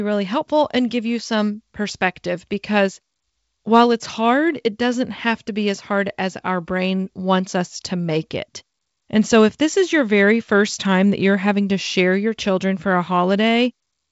really helpful and give you some perspective because while it's hard, it doesn't have to be as hard as our brain wants us to make it. And so, if this is your very first time that you're having to share your children for a holiday,